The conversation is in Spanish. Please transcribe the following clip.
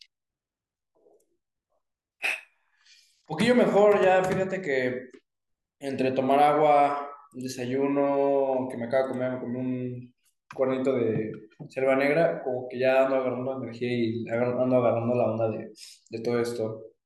poquillo mejor ya, fíjate que entre tomar agua, un desayuno, que me acabo de comer, me comí un cuernito de selva negra, como que ya ando agarrando energía y agar- ando agarrando la onda de, de todo esto.